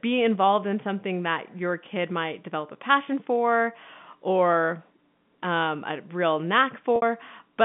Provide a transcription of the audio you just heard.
be involved in something that your kid might develop a passion for or um, a real knack for,